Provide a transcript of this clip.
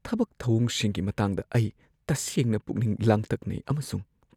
ꯊꯕꯛ-ꯊꯧꯑꯣꯡꯁꯤꯡꯒꯤ ꯃꯇꯥꯡꯗ ꯑꯩ ꯇꯁꯦꯡꯅ ꯄꯨꯛꯅꯤꯡ ꯂꯥꯡꯇꯛꯅꯩ ꯑꯃꯁꯨꯡ